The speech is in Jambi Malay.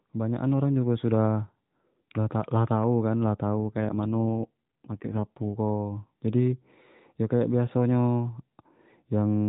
kebanyak an orang jugo sudah lah lah tau kan, lah tau kek mano caro makek sapu tu, yo kek biaso nyo yang